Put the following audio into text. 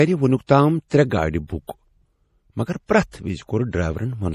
کر وٕنیک تام ترٛےٚ گاڑ بک، مگر پرٮ۪تھ وز کوٚر ڈرایورن